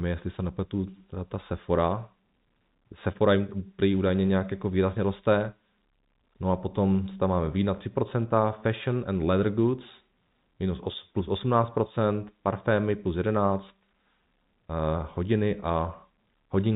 je, jestli se nepletu, teda ta Sephora. Sephora jim prý údajně nějak jako výrazně roste. No a potom, co tam máme, vína 3%, fashion and leather goods, minus os, plus 18%, parfémy plus 11, eh, hodiny a hodinky